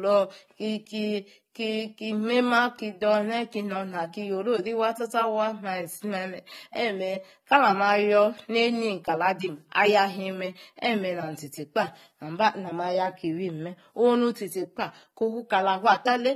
ki ki ki ki miemah ki dungne ki nornah ki yorori waa' tsatsa waa' alisimeh emeh kala ma yor ni-eniem kali adimm ayor ahim meh, emeh am tsi tsi kpah mba na ma ayor aki iwie meh. Onu tsi tsi kpah kowu kali afatalie,